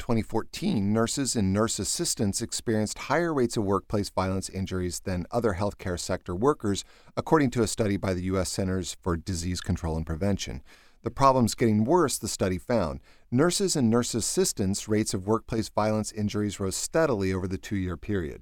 2014, nurses and nurse assistants experienced higher rates of workplace violence injuries than other healthcare sector workers, according to a study by the U.S. Centers for Disease Control and Prevention. The problem's getting worse, the study found. Nurses and nurse assistants' rates of workplace violence injuries rose steadily over the two year period.